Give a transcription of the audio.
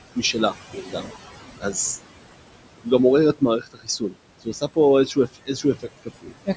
משלה נגדם. אז הוא גם עורר את מערכת החיסון. אז הוא עשה פה איזשהו, איזשהו אפקט כפול. אפקט